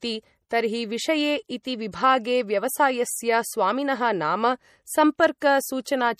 तर्हि विषये इति विभागे व्यवसायस्य स्वामिनः नाम, सम्पर्क सूचना